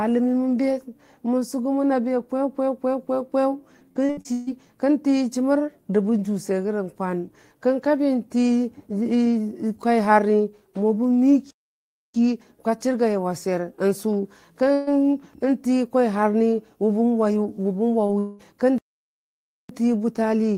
ləminən be, mən sʊgʊ mən a ba kweyʊ-kweyʊ-kweyʊ, kweyʊ, kweyʊ, kən chi kən tii chəmər dəbən jʊ swer rəyən kwan, kən kabi tii "I" kwai harni mo bən miki ka chəryaye wa swer sʊ kəntii kwai harni wʊbən wawi kən tii bʊtali